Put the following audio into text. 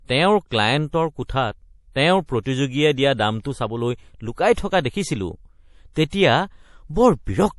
তেওঁৰ ক্লায়েণ্টৰ কোঠাত তেওঁৰ প্ৰতিযোগীয়ে দিয়া দামটো চাবলৈ লুকাই থকা দেখিছিলো তেতিয়া বৰ বিৰক্ত